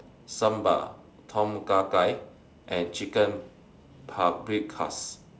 Sambar Tom Kha Gai and Chicken Paprikas